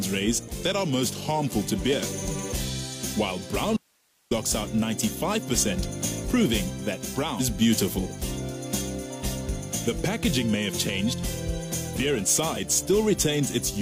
rays that are most harmful to beer, while brown blocks out 95%, proving that brown is beautiful. The packaging may have changed, beer inside still retains its